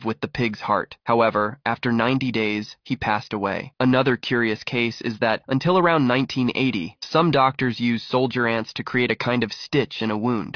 with the pig's heart heart. However, after 90 days, he passed away. Another curious case is that until around 1980, some doctors use soldier ants to create a kind of stitch in a wound.